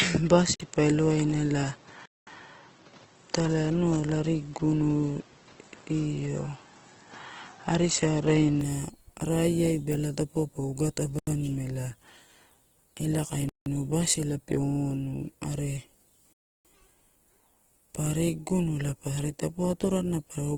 basi pa elowaina ela. Titatai anua ela arigugunu io, rari saraina raia taupe ogata abanima ela, ela kainiuwa basi ela pe onu are arigugunu re taupe wa pa